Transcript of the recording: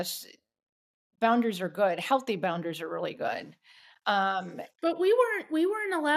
guess, boundaries are good. Healthy boundaries are really good. Um, but we weren't we weren't allowed